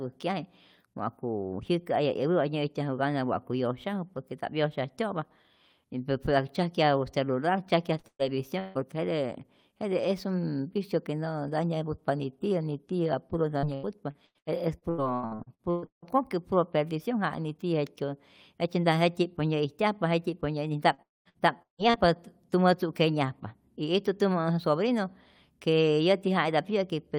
sapäjkyaje, wa'ku jyäkä'ayaj 'yäwi', wa nyä'ijtyaju gana wa'ku yosyaju, por que nta'p yosyajtyopa y pue wa tzyajkyaju celular, tzyajkyaj televisión por que jete jete es un vicio que no nta nyäputpa nitiyä, nitiyä apuro nta nyäputpa, jete es puro puro tokokyu', puro perdición ja i nitiyä jetyo, jejtzye nta jet'tyi po nyä'ijtyajpa, jet'tyi'p po nyä nta'p nta'p änhyajpa, tumä tzu' kenyajpa, y ijtu tumä äj sobrino que yäti ja ita'p yä'ki pe